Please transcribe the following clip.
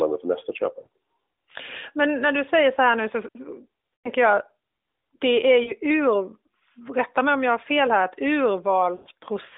för nästa köpare. Men när du säger så här nu så tänker jag, det är ju ur rätta mig om jag har fel här, att urvalsprocessen